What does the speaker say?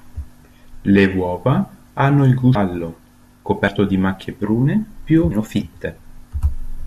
Le uova hanno il guscio giallo, coperto di macchie brune più o meno fitte.